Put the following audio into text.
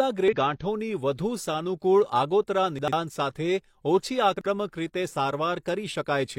ગાંઠોની વધુ સાનુકૂળ આગોતરા નિદાન સાથે, ઓછી આક્રમક રીતે સારવાર કરી શકાય